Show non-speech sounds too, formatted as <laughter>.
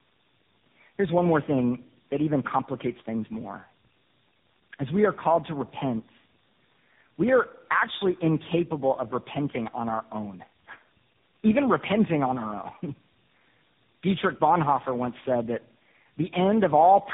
Here's one more thing that even complicates things more. As we are called to repent, we are actually incapable of repenting on our own, <laughs> even repenting on our own. <laughs> Dietrich Bonhoeffer once said that the end of all